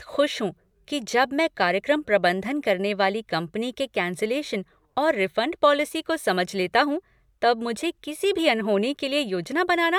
खुश हूँ कि जब मैं कार्यक्रम प्रबंधन करने वाली कंपनी के कैन्सलेशन और रिफ़ंड पॉलिसी को समझ लेता हूँ तब मुझे किसी भी अनहोनी के लिए योजना बनाना